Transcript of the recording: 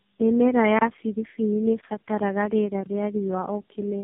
Mĩmera ya biribiri nĩ ĩbataraga rĩera ria riua o kĩmera.